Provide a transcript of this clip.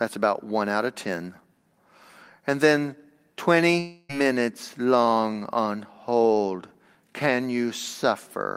That's about 1 out of 10. And then 20 minutes long on hold? Can you suffer?